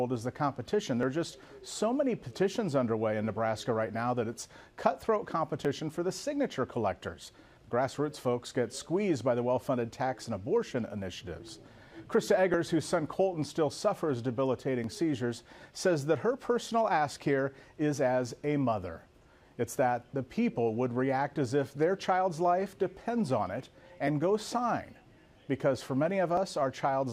is the competition. There are just so many petitions underway in Nebraska right now that it's cutthroat competition for the signature collectors. Grassroots folks get squeezed by the well funded tax and abortion initiatives. Crista Eggers, whose son Colton still suffers debilitating seizures, says that her personal ask here is as a mother. It's that the people would react as if their child's life depends on it and go sign, because for many of us, our child's